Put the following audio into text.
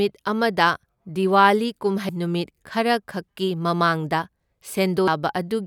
ꯑꯃꯗ, ꯗꯤꯋꯥꯂꯤ ꯀꯨꯝꯍꯩꯒꯤ ꯅꯨꯃꯤꯠ ꯈꯔꯈꯛꯀꯤ ꯃꯃꯥꯡꯗ ꯁꯦꯟꯗꯣꯏ ꯆꯥꯕ ꯑꯗꯨꯒꯤ